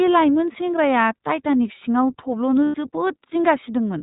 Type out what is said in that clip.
बे लायमोन सेंग्राया टाइटानिक सिङाव थब्ल'नो जोबोद जिंगा सिदोंमोन।